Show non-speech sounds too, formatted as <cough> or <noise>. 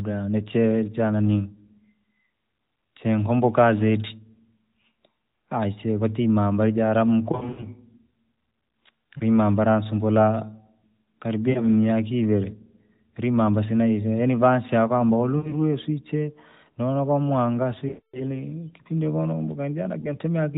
labda niche chananii. Cheee nikumbuka zaidi, aisee ratii imamba rijaa hara mkonwi, <noise> ni mamba ranisumbulaa, karibia miaka ivere, rimamba sinaa aise yani vanisea kwamba uluriwe sijui chee. Nonaa kwa mwanga sijui yani, kipindi nakumbuka jaa na cha mika